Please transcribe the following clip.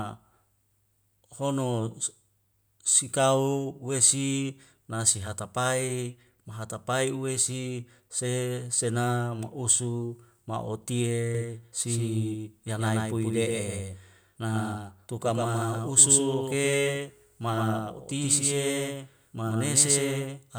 hono sikau wesi nasi hatapae mahatapae uwe si se sena ma usu ma otie si yanai pui de'e na tukamaha usu ke ma tie si e manese